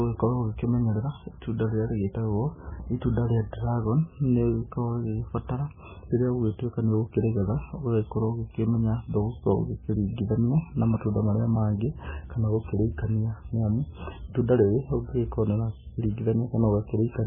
gũgĩkorwo ũgĩkĩmenyerera itunda rĩrĩa rĩgĩtagwo rĩa dragon nĩ rĩkoragwo rĩgĩgĩbatara rĩrĩa gũgũtuĩka nĩ ũkũrĩgetha ũgagĩkorwo ũgĩkĩmenya ndũgũgĩkorwo ũkĩringithania na matunda marĩa mangĩ kana gũkĩrĩikania. Nĩ amu, itunda rĩrĩ ũngĩgĩkorwo nĩ ũragĩkĩringithania kana ũgakĩrĩikania